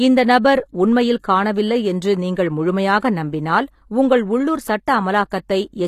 இந்த நபர் உண்மையில் காணவில்லை என்று நீங்கள் முழுமையாக நம்பினால், உங்கள் உள்ளூர் சட்ட அமலாக்கத்தை